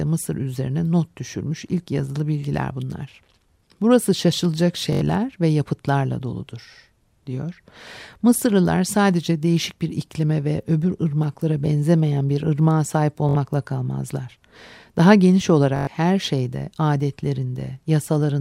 Mısır üzerine not düşürmüş ilk yazılı bilgiler bunlar. Burası şaşılacak şeyler ve yapıtlarla doludur diyor. Mısırlılar sadece değişik bir iklime ve öbür ırmaklara benzemeyen bir ırmağa sahip olmakla kalmazlar. Daha geniş olarak her şeyde, adetlerinde, yasalarında